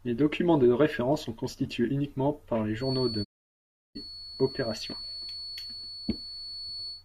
Les documents de référence sont constitués uniquement par les journaux de et Opérations.